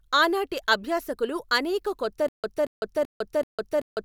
ఆనాటి అభ్యాసకులు అనేక కొత్త